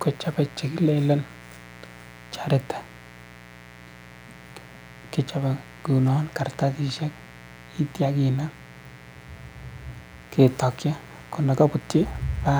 kochobe chekilelen charity kichobe ngunon kartasisiek ak kitio kinem ketokyi konekobutyi